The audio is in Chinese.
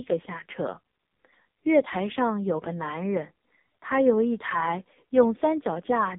个下车。月台上有个男人，他有一台用三脚架